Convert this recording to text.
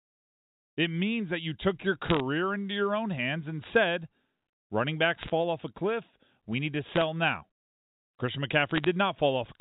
It means that you took your career into your own hands and said, running backs fall off a cliff. We need to sell now. Christian McCaffrey did not fall off a